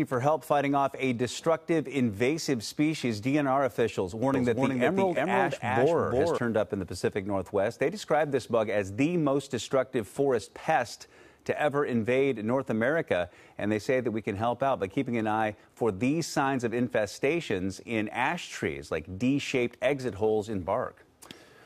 for help fighting off a destructive invasive species. DNR officials warning that the emerald ash borer has turned up in the Pacific Northwest. They describe this bug as the most destructive forest pest to ever invade North America. And they say that we can help out by keeping an eye for these signs of infestations in ash trees, like D shaped exit holes in bark.